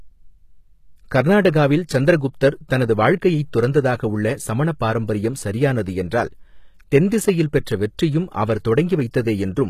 கர்நாடகாவில் சந்திரகுப்தர் தனது வாழ்க்கையைத் துறந்ததாக உள்ள சமண பாரம்பரியம் சரியானது என்றால் தென்திசையில் பெற்ற வெற்றியும் அவர் தொடங்கி வைத்ததே என்றும்